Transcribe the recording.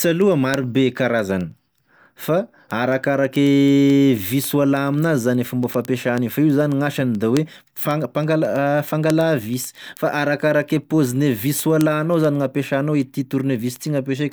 aloha maro be e karazany, fa arakarake visy ho alà ho aminazy zany e fomba fampiasà an'io fa io zany gn'asany da oe mpifan- mpangal- fangala visy, fa arakarake pôzin' visy ho alànao zany gn'ampiasanao oe ty tornevisy ty gn'ampiasaiko